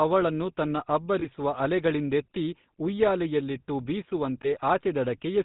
ಅವಳನ್ನು ತನ್ನ ಅಬ್ಬರಿಸುವ ಅಲೆಗಳಿಂದೆತ್ತಿ ಉಯ್ಯಾಲೆಯಲ್ಲಿಟ್ಟು ಬೀಸುವಂತೆ ಆಚೆದಡಕ್ಕೆ